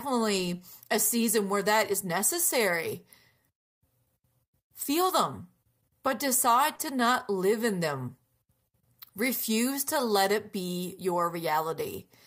definitely a season where that is necessary. Feel them, but decide to not live in them. Refuse to let it be your reality.